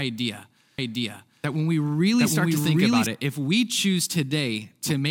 idea that when we really start to think about it, if we choose today to make